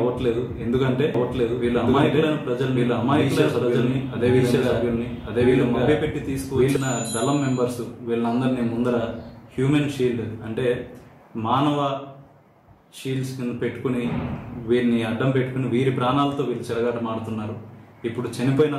అవ్వట్లేదు ఎందుకంటే వీళ్ళు అమాయకులైన ప్రజల్ని మిలీషియా సభ్యుల్ని అదేవిధంగా వీళ్ళు మభ్యపెట్టి తీసుకువచ్చిన దళం మెంబర్స్ వీళ్ళందరినీ ముందర హ్యూమన్ షీల్డ్ అంటే మానవ షీల్డ్స్ కింద పెట్టుకుని వీరిని అడ్డం పెట్టుకుని వీరి ప్రాణాలతో వీళ్ళు మాడుతున్నారు ఇప్పుడు చనిపోయిన